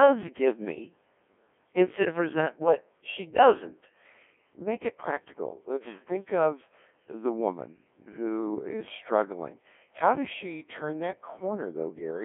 give me instead of resent what she doesn't make it practical. Let's yeah. think of the woman who is struggling. How does she turn that corner, though, Gary?